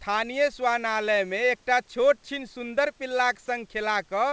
स्थानीय श्वानालयमे एकटा छोटछीन सुन्दर पिल्लाक सङ्ग खेला कऽ